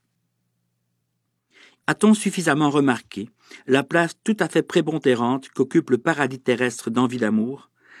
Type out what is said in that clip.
A-t-on suffisamment remarqué la place tout à fait prépondérante qu'occupe le paradis terrestre d'Envie d'amour,